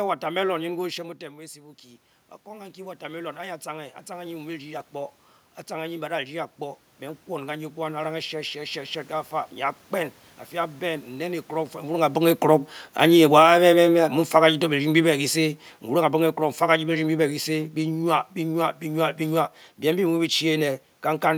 watermelon le oshie boki ba con peln toi watermelon anye mude a plaor ba sha sha inwa beem mbe mu chi ne can kar